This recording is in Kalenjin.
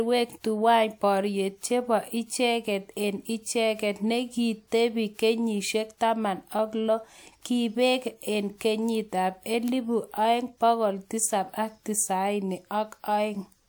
tuwai boriet chebo ichegei eng ichegei ne ki tebi kenyisyek taman ak lo kibeek eng kenyit ab elibu agenge bogol tisap ak tisini ak aeng